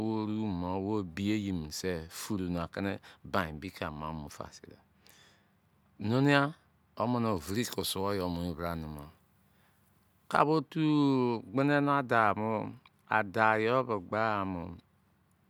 wo oru mo ebi iye se furuna ke ne ban beke ama mufa sui ne. Nimi ghan omene oviri ke suo yo mo bra kpo numu ghan kabo otu gbeni na dau mo a dau yo ke gba mu